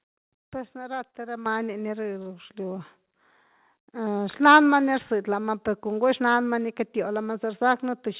Pues na rathe ra many ni rh lo gexlyw, xnan ma ni rxëdy lama, per com bgui xnan ma ni catio lama, za rzacknú th